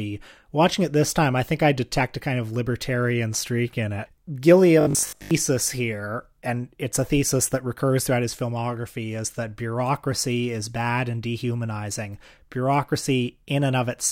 Watching it this time, I think I detect a kind of libertarian streak in it. Gilliam's thesis here, and it's a thesis that recurs throughout his filmography, is that bureaucracy is bad and dehumanizing. Bureaucracy in and of